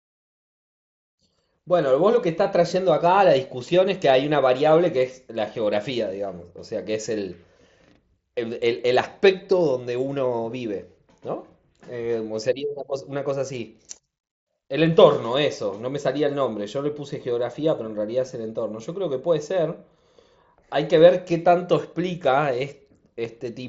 Bueno, vos lo que estás trayendo acá a la discusión es que hay una variable que es la geografía, digamos, o sea, que es el, el, el- el aspecto donde uno vive, ¿no? Eh, como sería una cosa, una cosa así. El entorno, eso, no me salía el nombre. Yo le puse geografía, pero en realidad es el entorno. Yo creo que puede ser. Hay que ver qué tanto explica es- este